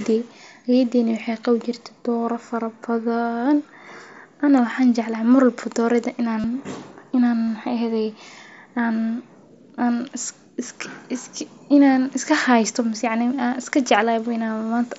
ayedeyna waxee qabte dora fara badan ana waxan jecla doyeyda iska hayo